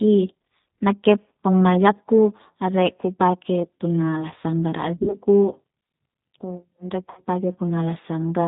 ki nakke pammaja ku rie ku pake punna lassanggara a juku', rie ku pake punna la sanggara